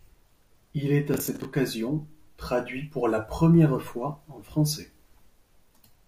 Il est à cette occasion traduit pour la première fois en français.